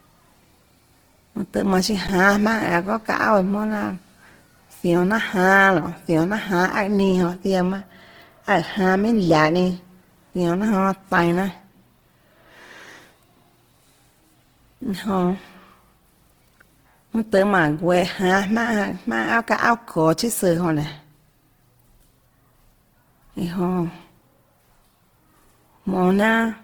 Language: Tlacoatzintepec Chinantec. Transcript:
Mønâ tøhê manã siâ jánâ jmaùnhà guiohà çaâ auà iã jmónà jnanhàzionå jnanà jánâ nionê zionå jnanà jánâ aùà ninâ jonãziaã mønâ aøè jánâ minhà lahå ninâ zionå jnanà jonã tainå jnanà iã jonãmønâ tøhê mánå guehå jánâ jmaùnhà jmaùnhà guiohà çaâ auà çoå chíà søãjonã nénå iã jonã jmonåjnanàjiúnãjnanà siâ çauà mønâ naønàtiánhã jnanàjiúnãjnanà siâ çauà mønâ naønàiã jonã tiánhã jnanà nainhå jmaùnhà jonã mønâ tøhê manã søã líã jløhà ðuúnã iã jonã